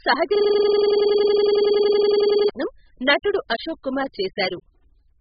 సహజ ప్రయత్నం నటుడు అశోక్ కుమార్ చేసారు.